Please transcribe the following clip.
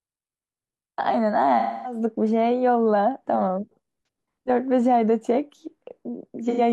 aynen "Aa, yazdık bir şey yolla tamam Dört 5 ayda çek,